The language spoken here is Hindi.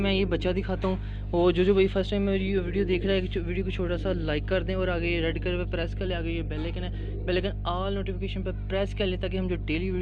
मैं ये बच्चा दिखाता हूँ और जो जो भाई फर्स्ट टाइम मेरी वीडियो देख रहा है वीडियो को छोटा सा लाइक कर दें और आगे ये रेड कलर पर प्रेस कर ले आगे ये बेल आइकन है बेल आइकन ऑल नोटिफिकेशन पर प्रेस कर लें ताकि हम जो डेली